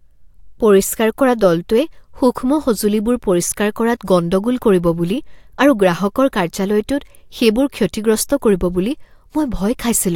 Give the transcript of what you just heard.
পৰিষ্কাৰ কৰা দলটোৱে সূক্ষ্ম সঁজুলিবোৰ পৰিষ্কাৰ কৰাত গণ্ডগোল কৰিব বুলি আৰু গ্ৰাহকৰ কাৰ্যালয়টোত সেইবোৰ ক্ষতিগ্ৰস্ত কৰিব বুলি মই ভয় খাইছিলোঁ।